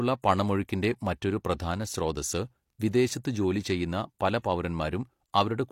പണമൊഴുക്കിന്റെ മറ്റൊരു പ്രധാന സ്രോതസ്സ് വിദേശത്ത് ജോലി ചെയ്യുന്ന പല പൗരന്മാരും അവരുടെ